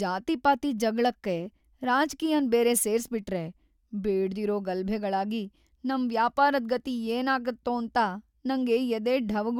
ಜಾತಿಪಾತಿ ಜಗ್ಳಕ್ಕೆ ರಾಜ್‌ಕೀಯನ್‌ ಬೇರೆ ಸೇರಿಸ್ಬಿಟ್ರೆ‌ ಬೇಡ್ದಿರೋ ಗಲಭೆಗಳಾಗಿ ನಮ್‌ ವ್ಯಾಪಾರದ್ ಗತಿ ಏನಾಗತ್ತೋಂತ ನಂಗ್ ಎದೆ